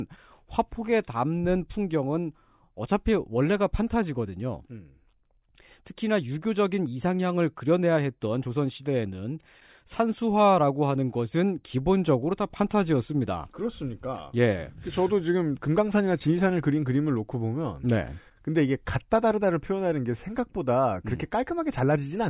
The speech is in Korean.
화폭에 담는 풍경은 어차피 원래가 판타지거든요. 음. 특히나 유교적인 이상향을 그려내야 했던 조선시대에는 산수화라고 하는 것은 기본적으로 다 판타지였습니다. 그렇습니까? 예. 저도 지금 금강산이나 진리산을 그린 그림을 놓고 보면. 네. 근데 이게 같다 다르다를 표현하는 게 생각보다 그렇게 음. 깔끔하게 잘라지진